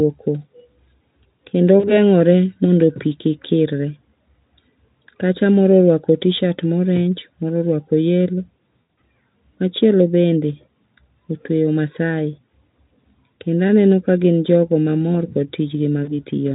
kendo ogengore mondo pi kik kirre, kacha moro oruako tshirt morange moro oruako yellow machielo bende otueyo maasai kendo aneno ka gin jogo mamor kod tijni magi timono